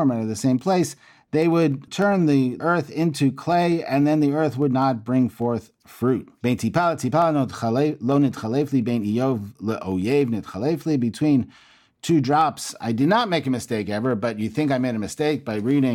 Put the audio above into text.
out of the same place, they would turn the earth into clay, and then the earth would not bring forth fruit. Between two drops, I did not make a mistake ever, but you think I made a mistake by reading